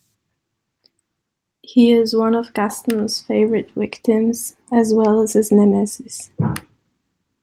He is one of Gaston's favorite "victims" as well as his nemesis.